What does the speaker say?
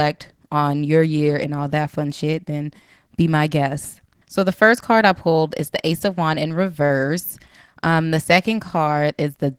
reflect on your year and all that fun shit. Then be my guest. So the first card I pulled is the Ace of Wand in reverse. Um, the second card is the